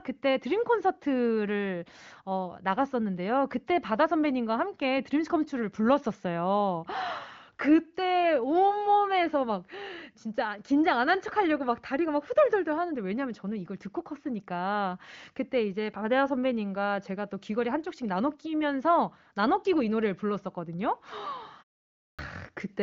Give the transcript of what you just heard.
그때 드림 콘서트를 어, 나갔었는데요. 그때 바다 선배님과 함께 드림스 컴투를 불렀었어요. 그때 온몸에서 막 진짜 긴장 안 한 척 하려고 막 다리가 막 후덜덜덜 하는데 왜냐면 저는 이걸 듣고 컸으니까 그때 이제 바데아 선배님과 제가 또 귀걸이 한쪽씩 나눠 끼면서 나눠 끼고 이 노래를 불렀었거든요. 그때가